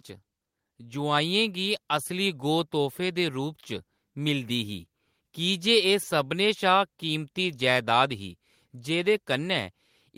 च जोआइयें गी असली गौ तोह्‌‌फे दे रूप च मिलदी ही, कीजे एह्‌‌ सभनें शा कीमती जैदाद ही जेह्‌दे कन्नै